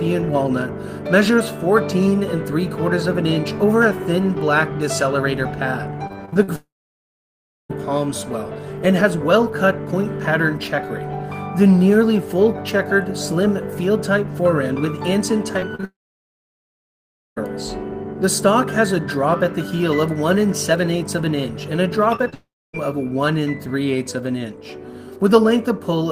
European walnut measures 14 and 3 quarters of an inch over a thin black decelerator pad. The grip palm swell and has well cut point pattern checkering. The nearly full checkered slim field type forend with Anson type release barrels. The stock has a drop at the heel of 1 and 7 eighths of an inch and a drop at the of 1 and 3 eighths of an inch, with a length of pull